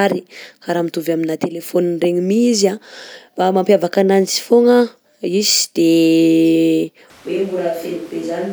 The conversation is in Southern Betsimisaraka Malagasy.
sary kara mitovy amina téléphone regny mi izy a fa mampiavaka ananjy fogna izy tsy de hoe mora feno be zany